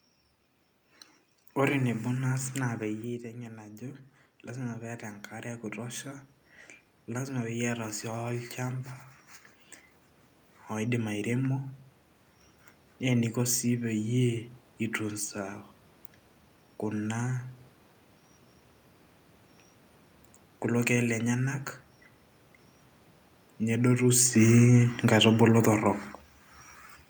ore enebo naas naa peyie aiteng'en ajo lazima peeta enkare ekutosha lazima peyie eeta sii olchamba oidim airemo nee eniko sii peyie i tunza kuna kulo keek lenyenak nedotu sii inkaitubulu torrok.